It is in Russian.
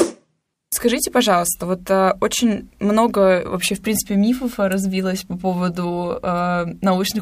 Скажите, пожалуйста, вот э, очень много вообще, в принципе, мифов развилось по поводу э, научных